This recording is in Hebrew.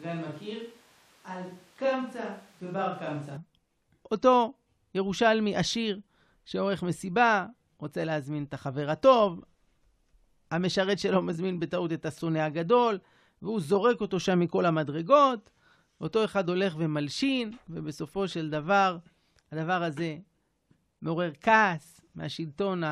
בגן מכיר, על קמצא ובר קמצא. אותו ירושלמי עשיר שעורך מסיבה, רוצה להזמין את החבר הטוב, המשרת שלו מזמין בטעות את השונא הגדול, והוא זורק אותו שם מכל המדרגות. אותו אחד הולך ומלשין, ובסופו של דבר, הדבר הזה מעורר כעס מהשלטון